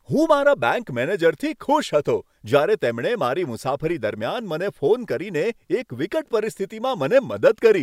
હું મારા બેંક મેનેજરથી ખુશ હતો જ્યારે તેમણે મારી મુસાફરી દરમિયાન મને ફોન કરીને એક વિકટ પરિસ્થિતિમાં મને મદદ કરી.